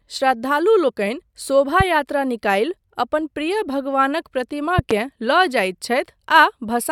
श्रद्धालुलोकनि शोभायात्रा निकालि अपन प्रिय भगवानक प्रतिमाकेँ लऽ जाइत छथि आ